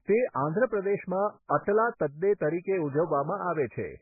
તે આંધ્ર પ્રદેશમાં 'અટલા તદ્દે' તરીકે ઉજવવામાં આવે છે.